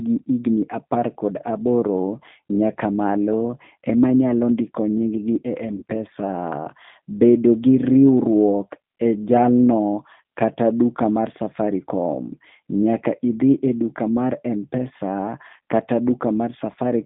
gi higni apar kod aboro nyaka malo, emanyalo ndiko nying gi e Mpesa. Bedo gi riwruok e jalno kata duka mar Safaricom. Nyaka idhi e duka mar Mpesa, kata duka mar